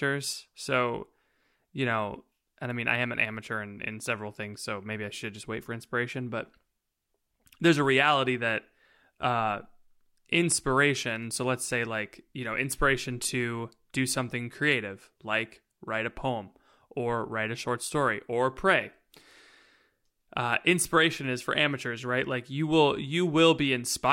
amateurs. So, you know, and I mean, I am an amateur in, in several things, so maybe I should just wait for inspiration. But there's a reality that uh, inspiration. So let's say, like, you know, inspiration to do something creative, like write a poem or write a short story or pray. Uh, inspiration is for amateurs, right? Like you will you will be inspired